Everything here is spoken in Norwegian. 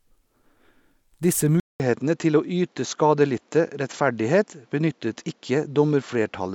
Disse mulighetene til å yte skadelidte rettferdighet, benyttet ikke dommerflertallet